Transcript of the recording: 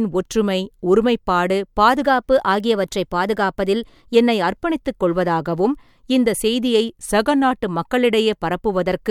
ஒற்றுமை, ஒருமைப்பாடு, பாதுகாப்பு ஆகியவற்றைப் பாதுகாப்பதில் என்னை அர்ப்பணித்துக் கொள்வதாகவும், இந்தச் செய்தியை சக நாட்டுமக்களிடையே பரப்புவதற்கு